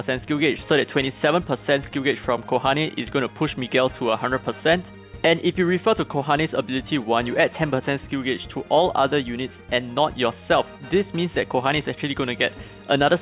skill gauge, so that 27% skill gauge from Kohane is going to push Miguel to 100%. And if you refer to Kohane's ability 1, you add 10% skill gauge to all other units and not yourself. This means that Kohane is actually going to get another